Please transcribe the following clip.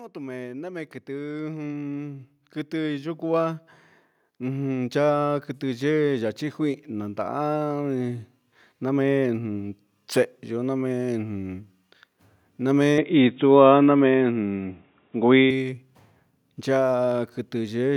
tumee neme ti quiti yucuaa cha quiti yee chachi cuii namee namee namee itua namee gui yaa quiti yee